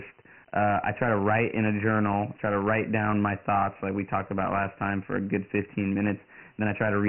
Uh, I try to write in a journal, try to write down my thoughts, like we talked about last time, for a good 15 minutes. Then I try to read